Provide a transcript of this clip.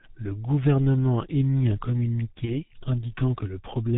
Le gouvernement émit un communiqué indiquant que le problème